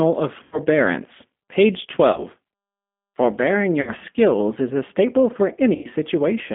of Forbearance, page 12. Forbearing your skills is a staple for any situation.